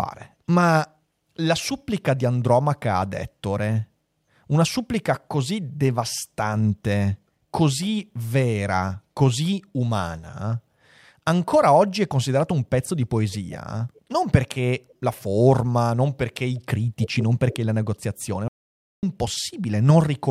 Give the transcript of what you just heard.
fare. Ma la supplica di Andromaca ad Ettore, una supplica così devastante, così vera, così umana, ancora oggi è considerato un pezzo di poesia, non perché la forma, non perché i critici, non perché la negoziazione, ma impossibile non